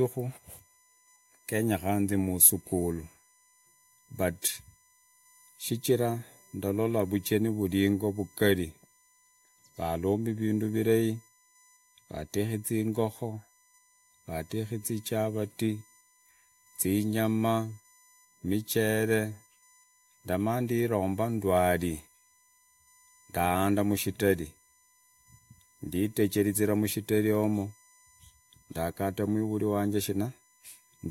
genyeka nzi musukura but shichira ndalokaa vucheni vuri yengo vugali, varombi rindu vilai, radenyi zingokoo, vedeki zi chavati zinyama, michele, namandilomba ndwari, ndaanda mashitari, nditecheriza mushitari yomo, ndaagada mwivuri wanje shina,